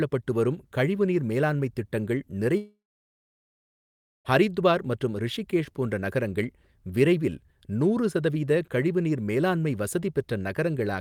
மேற்கொள்ளப்பட்டுவரும் கழிவுநீர் மேலாண்மைத் திட்டங்கள் நிறைவு ஹரித்வார் மற்றும் ரிஷிகேஷ் போன்ற நகரங்கள் விரைவில் நூறு சதவீதக் கழிவுநீர் மேலாண்மை வசதி பெற்ற நகரங்களாக